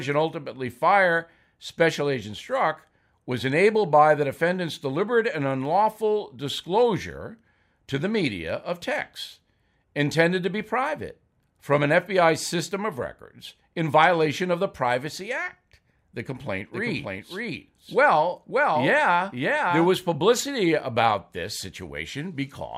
and ultimately fire Special Agent Strzok was enabled by the defendant's deliberate and unlawful disclosure to the media of texts intended to be private from an FBI system of records in violation of the Privacy Act, the complaint reads. Well, yeah, there was publicity about this situation because